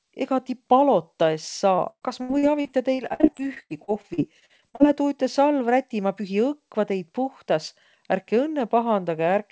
Egaq ti palotaq es saaq? Kas ma või avitaq teil ärq pühkiq kohvi? Ma lää tuu üte salvräti, ma pühi õkva teid puhtas! Ärkeq õnnõ pahandagõq, ärkeq